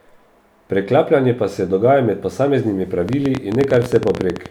Preklapljanje pa se dogaja med posameznimi pravili in ne kar vsepovprek.